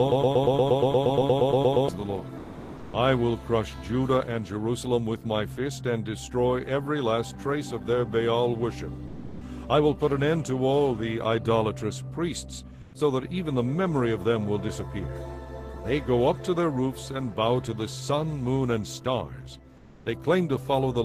along the Lord. I will crush Judah and Jerusalem with my fist and destroy every last trace of their Baal worship. I will put an end to all the idolatrous priests, so that even the memory of them will disappear. They go up to their roofs and bow to the sun, moon, and stars. They claim to follow the